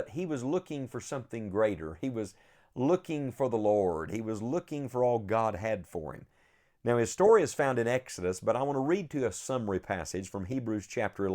he was looking for something greater. He was looking for the Lord. He was looking for all God had for him. Now, his story is found in Exodus, but I want to read to you a summary passage from Hebrews chapter